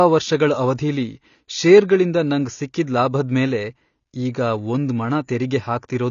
ವರ್ಷಗಳ್ ಅವಧಿಲಿ ಷೇರ್ಗಳಿಂದ ನಂಗ್ ಸಿಕ್ಕಿದ್ ಲಾಭದ್ಮೇಲೆ ಈಗ ಒಂದ್ಮಣ ತೆರಿಗೆ ಹಾಕ್ತಿರೋದು